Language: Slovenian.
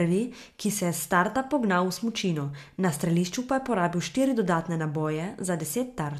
prvi, ki se je s starta pognal v smučino, na strelišču pa porabil štiri dodatne naboje za deset tarč.